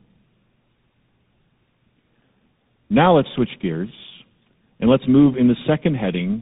Now let's switch gears and let's move in the second heading